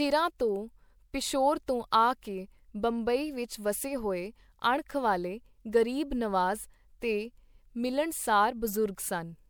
ਚਿਰਾਂ ਤੋਂ ਪਿਸ਼ੌਰ ਤੋਂ ਆ ਕੇ ਬੰਬਈ ਵਿਚ ਵੱਸੇ ਹੋਏ, ਅਣਖ ਵਾਲੇ, ਗਰੀਬ ਨਵਾਜ਼, ਤੇ ਮਿਲਣਸਾਰ ਬਜ਼ੁਰਗ ਸਨ.